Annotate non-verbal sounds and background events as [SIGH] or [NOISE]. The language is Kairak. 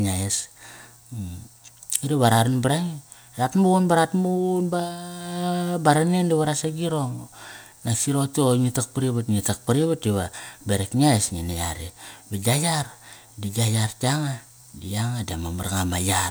ngia es. [HESITATION] Qari va ra ran barange di rat muqun ba ra muqun ba ba ara neng di va ras agirong. Naksi rote qoir ngi tak parivat. Ngi tak parivat tiva berak ngia es ngi na yare Ba gia yar, da gia yar yanga, di yanga dama mar nga ma yar.